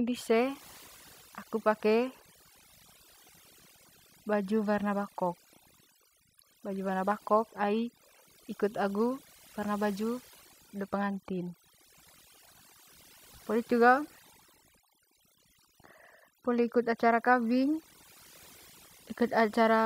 dise aku pake baju warna bakok baju warna bakok ai ikut agu warna baju de pengantin poli hitu ga poli ikut acara kawing ikut acara